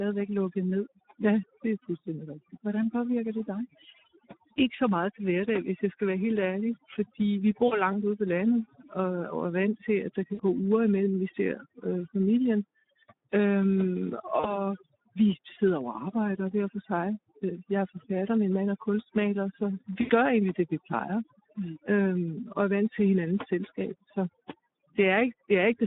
stadigvæk lukket ned. Ja, det er fuldstændig rigtigt. Hvordan påvirker det dig? Ikke så meget til hverdag, hvis jeg skal være helt ærlig, fordi vi bor langt ude på landet og, er vant til, at der kan gå uger imellem, vi ser øh, familien. Øhm, og vi sidder og arbejder at for sig. Øh, jeg er forfatter, min mand er kunstmaler, så vi gør egentlig det, vi plejer. Ja. Øhm, og er vant til hinandens selskab, så det, er ikke, det er ikke det